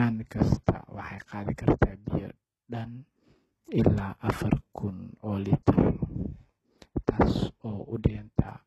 kastaa waxay qaadi kartaa ilaa afar kun oo litir oo biyo ah, taasoo u dhiganta